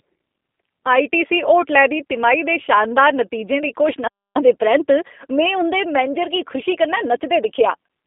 ITC होटलै दे तिमाही दे शानदार नतीजें दी घोशना दे परैंत्त में उं'दे मैनेजर गी खुशी कन्नै नचदे दिक्खेआ।